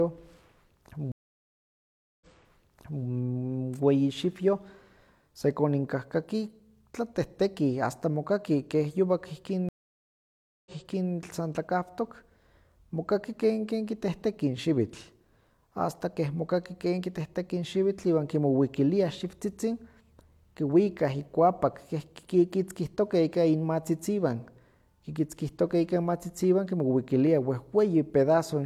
weyi xiwyoh sekoninkaki tlatehtekih asta mokaki, keh yowak ihkin san tlakawtok mokaki ken- ken kitehtekih n xiwitl, asta keh momaki ken kitehtekih xiwitl iwan kimowikiliah xiwtzitzin kiwika ikuapak keh ki- kikitzkihtokeh ika inmatzitziwan, kikitzkihtokeh ika inmatzitziwan kimowilikiah wehweyi pedazo n